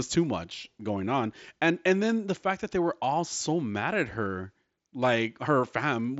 was too much going on and and then the fact that they were all so mad at her like her fam